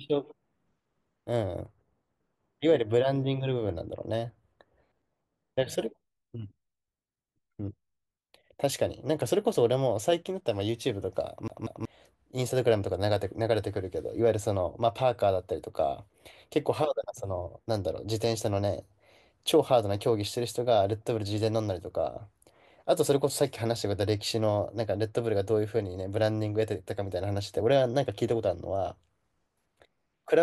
象。うん。いわゆるブランディングの部分なんだろうね。だからそれ、うんうん。確かに。なんかそれこそ俺も最近だったらまあ YouTube とか、まインスタグラムとか流れて、流れてくるけど、いわゆるその、まあパーカーだったりとか、結構ハードなその、なんだろう、自転車のね、超ハードな競技してる人がレッドブル自転乗んだりとか、あとそれこそさっき話してくれた歴史の、なんかレッドブルがどういうふうにね、ブランディングを得てたかみたいな話って、俺はなんか聞いたことあるのは、クラ